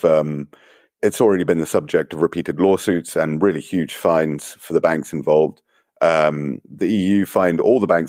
Um, it's already been the subject of repeated lawsuits and really huge fines for the banks involved. Um, the EU fined all the banks